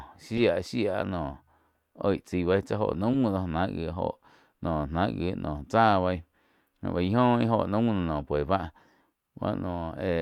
shia-shia noh oig tsái beí óho naum do ná wi noh chá beih bain óh ig óho naum no pues báh no